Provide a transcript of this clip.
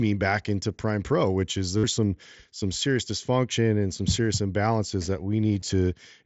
me back into prime pro, which is there's some, some serious dysfunction and some serious imbalances that we need to